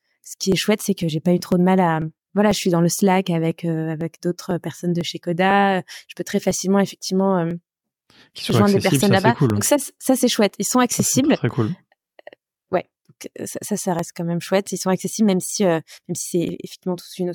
ce qui est chouette, c'est que j'ai pas eu trop de mal à. Voilà, je suis dans le Slack avec, euh, avec d'autres personnes de chez Coda. Je peux très facilement, effectivement, rejoindre des personnes là-bas. Hein. Donc ça, ça c'est chouette. Ils sont accessibles. très cool ça, ça, reste quand même chouette. Ils sont accessibles, même si, euh, même si c'est effectivement tous une autre